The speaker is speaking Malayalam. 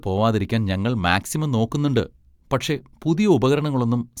പോവാതിരിക്കാൻ ഞങ്ങൾ മാക്സിമം നോക്കുന്നുണ്ട്, പക്ഷേ പുതിയ ഉപകരണങ്ങളൊന്നും